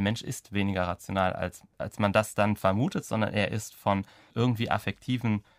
Mensch ist weniger rational, als, als man das dann vermutet, sondern er ist von irgendwie affektiven